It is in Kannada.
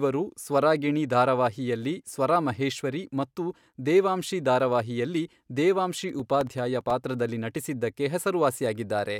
ಇವರು ಸ್ವರಾಗಿಣಿ ದಾರವಾಹಿಯಲ್ಲಿ ಸ್ವರಾ ಮಹೇಶ್ವರಿ ಮತ್ತು ದೇವಾಂಶಿ ಧಾರವಾಹಿಯಲ್ಲಿ ದೇವಾಂಶಿ ಉಪಾಧ್ಯಾಯ ಪಾತ್ರದಲ್ಲಿ ನಟಿಸಿದಕ್ಕೆ ಹೆಸರುವಾಸಿಯಾಗಿದ್ದಾರೆ.